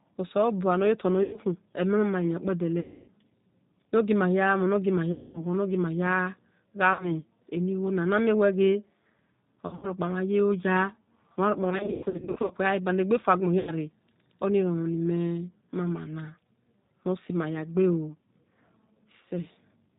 oselobua nor yotor nor khu oe me mama limhian kpede lele nor gima hia ghu mhen nor gima hia ghon bhegiana mie ma hia gha mhe enighina na mie na ghe omhan rokpa mhan ye loya omhan rokpa mhan yin hie tone gbefo okue gha leba negbe fua gbohia re oni erimhon ni mel mama na ni sumahia gbe ooo ise